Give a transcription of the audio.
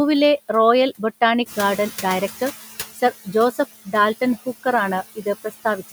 ക്യൂവിലെ royal botanic garden director sir Joseph Dalton ഹൂക്കറാണ് ഇത് പ്രസ്താവിച്ചത്.